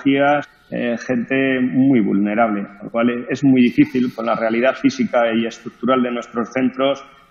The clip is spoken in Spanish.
eh, gente muy vulnerable, lo cual es muy difícil con la realidad física y estructural de nuestros centros